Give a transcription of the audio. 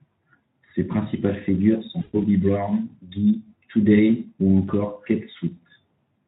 Ses principales figures sont Bobby Brown, Guy, Today ou encore Keith Sweat.